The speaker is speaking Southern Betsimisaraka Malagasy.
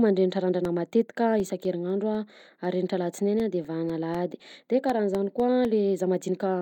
madrenitra randrana matetika isan-kerinandro a arenitra latsinainy ade vahagna lahady de karaha zany koa le za mandinika